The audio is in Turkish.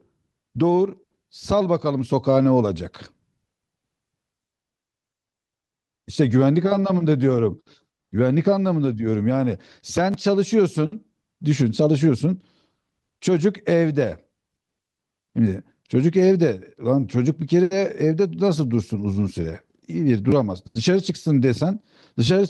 doğur sal bakalım sokağa ne olacak. İşte güvenlik anlamında diyorum. Güvenlik anlamında diyorum yani sen çalışıyorsun düşün çalışıyorsun çocuk evde. Şimdi çocuk evde. Lan çocuk bir kere evde nasıl dursun uzun süre? İyi bir duramaz. Dışarı çıksın desen dışarı